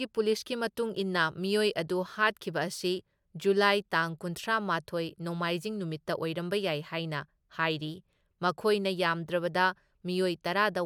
ꯄꯨꯂꯤꯁꯀꯤ ꯃꯇꯨꯡ ꯏꯟꯅ ꯃꯤꯑꯣꯢ ꯑꯗꯨ ꯍꯥꯠꯈꯤꯕ ꯑꯁꯤ ꯖꯨꯂꯥꯏ ꯇꯥꯡ ꯀꯨꯟꯊ꯭ꯔꯥꯃꯥꯊꯣꯢ, ꯅꯣꯡꯃꯥꯢꯖꯤꯡ ꯅꯨꯃꯤꯠꯇ ꯑꯣꯢꯔꯝꯕ ꯌꯥꯢ ꯍꯥꯢꯅ ꯍꯥꯢꯔꯤ, ꯃꯈꯣꯢꯅ ꯌꯥꯝꯗ꯭ꯔꯕꯗ ꯃꯤꯑꯣꯏ ꯇꯔꯥꯗ